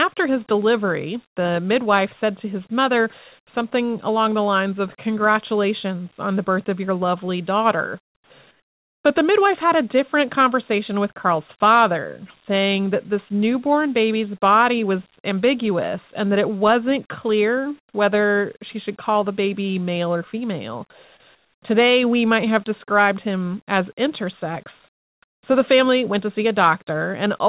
after his delivery, the midwife said to his mother something along the lines of, Congratulations on the birth of your lovely daughter. But the midwife had a different conversation with Karl's father, saying that this newborn baby's body was ambiguous and that it wasn't clear whether she should call the baby male or female. Today, we might have described him as intersex, so the family went to see a doctor and